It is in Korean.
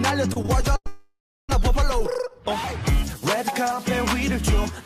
휘날려 도와줘 나 버팔로. 레드 어. 카페 위를 줘